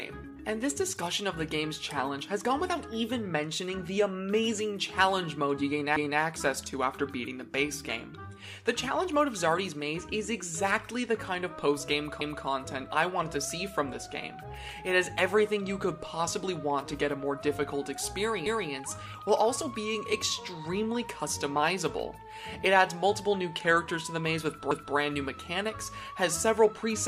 game. And this discussion of the game's challenge has gone without even mentioning the amazing challenge mode you gain access to after beating the base game. The challenge mode of Zardy's Maze is exactly the kind of post-game content I wanted to see from this game. It has everything you could possibly want to get a more difficult experience, while also being extremely customizable. It adds multiple new characters to the maze with brand new mechanics, has several preset